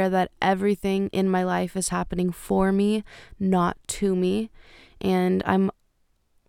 that everything in my life is happening for me, not to me. And I'm